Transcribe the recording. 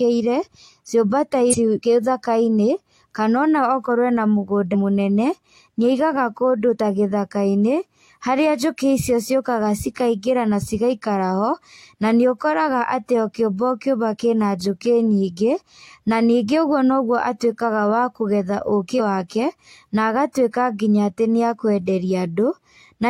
ciũmba ta ici gĩthaka-inĩ, kana ona korwo ena mũgũnda mũnene nĩ aigaga kũndũ ta gĩthaka-inĩ, harĩa njũkĩ icio ciũkaga cikaingĩra na cigaikara ho, na nĩ ũkoraga atĩ o kĩũmba o kĩũmba kina njũkĩ nyingĩ na ningĩ ogũo atwĩkaga wa kugetha ũkĩ wake na agatwĩka nginya atĩ nĩekwenderia andũ, na